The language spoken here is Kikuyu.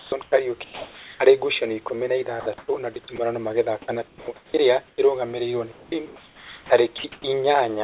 Samson Kariuki harĩ ngucanio ikũmi na ithathatũ cia nditimurano magĩthaka na timũ ĩria ĩrugamĩrĩirwo nĩ James, tarĩki inyaya